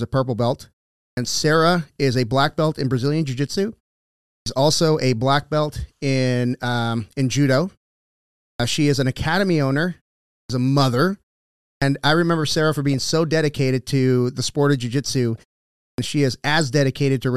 a purple belt. And Sarah is a black belt in Brazilian Jiu Jitsu. She's also a black belt in, um, in judo. she is an academy owner, she's a mother. And I remember Sarah for being so dedicated to the sport of jiu jitsu, she is as dedicated to